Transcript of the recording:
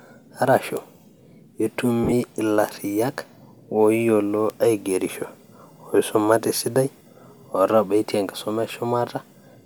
arshu etumi ilarriyiak oyiolo aigerisho oisumate esidai ootabaitie enkisuma eshumata